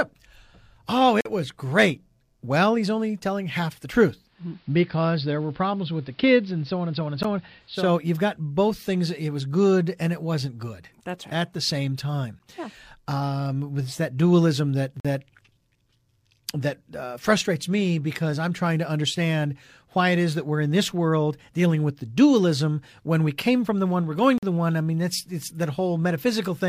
Oh, it was great. Well, he's only telling half the truth mm-hmm. because there were problems with the kids and so on and so on and so on. So, you've got both things. It was good and it wasn't good. That's right. At the same time. Yeah. Um, it's that dualism that, that that uh, frustrates me because I'm trying to understand why it is that we're in this world dealing with the dualism when we came from the one, we're going the one. I mean, that's it's that whole metaphysical